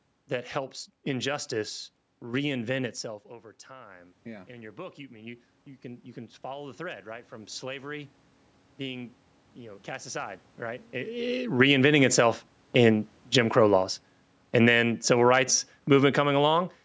that helps injustice reinvent itself over time. Yeah. And in your book, you I mean you you can you can follow the thread right from slavery being you know cast aside, right? It, it, reinventing itself in Jim Crow laws, and then civil rights movement coming along,